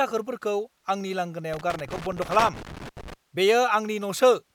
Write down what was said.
दाखोरफोरखौ आंनि लांगोनायाव गारनायखौ बन्द खालाम। बेयो आंनि न'सो,